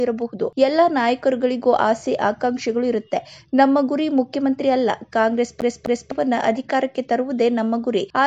ಇರಬಹುದು ಎಲ್ಲಾ ನಾಯಕರುಗಳಿಗೂ ಆಸೆ ಆಕಾಂಕ್ಷೆಗಳು ಇರುತ್ತೆ ನಮ್ಮ ಗುರಿ ಮುಖ್ಯಮಂತ್ರಿ ಅಲ್ಲ ಕಾಂಗ್ರೆಸ್ ಪಕ್ಷವನ್ನ ಅಧಿಕಾರಕ್ಕೆ ತರುವುದೇ ನಮ್ಮ ಗುರಿ ಆ